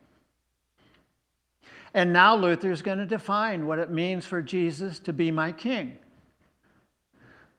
And now Luther is going to define what it means for Jesus to be my King.